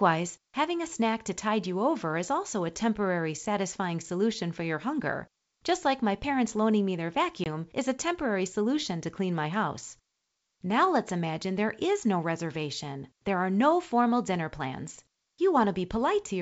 Likewise, having a snack to tide you over is also a temporary satisfying solution for your hunger, just like my parents loaning me their vacuum is a temporary solution to clean my house. Now let's imagine there is no reservation. There are no formal dinner plans. You want to be polite to your